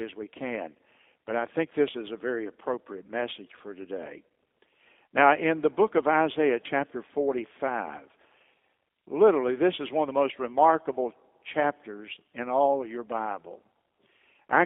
as we can. But I think this is a very appropriate message for today. Now, in the book of Isaiah, chapter 45, literally, this is one of the most remarkable chapters in all of your Bible. I